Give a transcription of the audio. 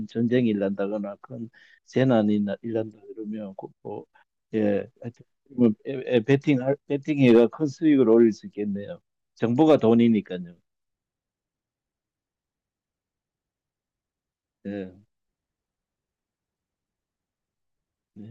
전쟁이 일난다거나 큰 재난이 일나- 일난다 그러면 그 뭐, 예, 하여튼 뭐 에, 에, 베팅 베팅해가 큰 수익을 올릴 수 있겠네요. 정보가 돈이니까요. 네, 네,